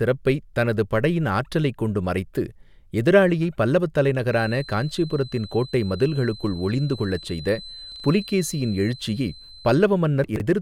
சிறப்பைத் 'தனது படையின் ஆற்றலைக் கொண்டு மறைத்து' எதிராளியைப் பல்லவத் தலைநகரான காஞ்சிபுரத்தின் கோட்டை மதில்களுக்குள் ஒளிந்து கொள்ளச் செய்த புலிகேசியின் எழுச்சியைப் பல்லவ மன்னர்